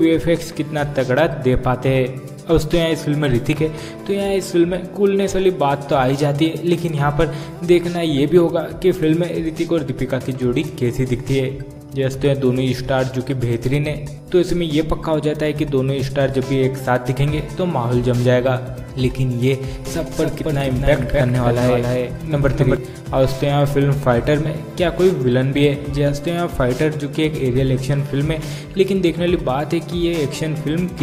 we F x कितना तगड़ा दे पाते हैं उस तो यहाँ इस फिल्म में ऋतिक है तो यहाँ इस फिल्म में कूलनेस वाली बात तो आ ही जाती है लेकिन यहाँ पर देखना ये भी होगा कि फिल्म में ऋतिक और दीपिका की जोड़ी कैसी दिखती है जैसे तो दोनों स्टार जो कि बेहतरीन है तो इसमें यह पक्का हो जाता है कि दोनों स्टार जब भी एक साथ दिखेंगे तो माहौल जम जाएगा लेकिन ये सब पर कितना इम्पैक्ट करने वाला है नंबर थ्री आउस्ते तो यहाँ फिल्म फाइटर में क्या कोई विलन भी है जी हाँ, तो यहाँ फाइटर जो कि एक एरियल एक्शन फिल्म है लेकिन देखने वाली बात है कि ये एक्शन फिल्म